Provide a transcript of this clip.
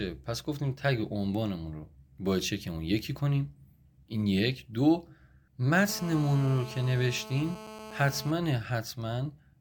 پس گفتیم تگ عنوانمون رو با چکمون یکی کنیم این یک دو متنمون رو که نوشتیم حتما حتما